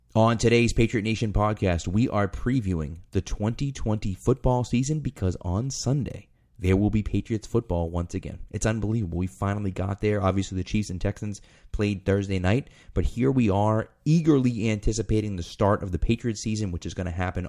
On today's Patriot Nation podcast, we are previewing the 2020 football season because on Sunday, there will be Patriots football once again. It's unbelievable. We finally got there. Obviously, the Chiefs and Texans played Thursday night, but here we are eagerly anticipating the start of the Patriots season, which is going to happen